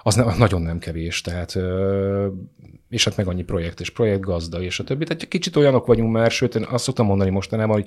az ne, nagyon nem kevés, tehát és hát meg annyi projekt, és projektgazda, és a többi. Tehát egy kicsit olyanok vagyunk már, sőt, én azt szoktam mondani mostanában, hogy,